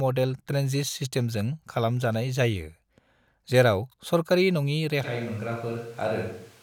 transit सिस्टमजों खालामजानाय जायो, जेराव सरकारि नङि रेहाय मोनग्राफोर आरो